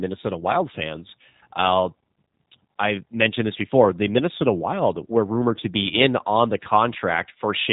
Minnesota Wild fans, I'll I've mentioned this before. The Minnesota Wild were rumored to be in on the contract for Shea